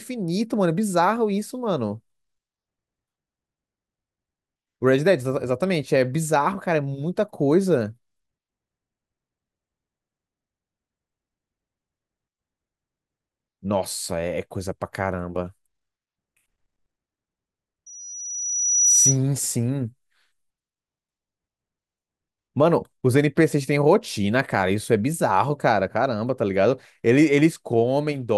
infinito, mano. É bizarro isso, mano. O Red Dead, exa- exatamente. É bizarro, cara. É muita coisa. Nossa, é, é coisa pra caramba. Sim, sim. Mano, os NPCs têm rotina, cara. Isso é bizarro, cara. Caramba, tá ligado? Ele, eles comem,